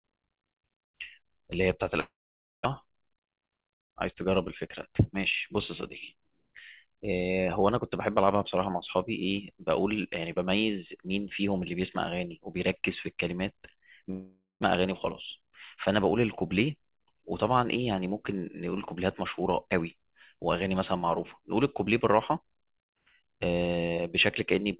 اللي هي بتاعت صح عايز تجرب الفكره دي ماشي بص يا صديقي إيه هو انا كنت بحب العبها بصراحه مع اصحابي ايه بقول يعني بميز مين فيهم اللي بيسمع اغاني وبيركز في الكلمات من بيسمع اغاني وخلاص فانا بقول الكوبليه وطبعا ايه يعني ممكن نقول كوبليهات مشهوره قوي واغاني مثلا معروفه نقول الكوبليه بالراحه آه بشكل كاني ب...